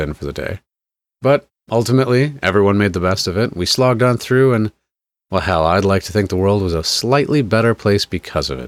in for the day. But ultimately, everyone made the best of it. We slogged on through, and well, hell, I'd like to think the world was a slightly better place because of it.